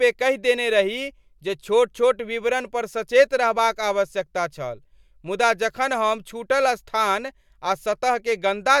कहि देने रही जे छोट छोट विवरण पर सचेत रहबाक आवश्यकता छल मुदा जखन हम छूटल स्थान आ सतह केँ गन्दा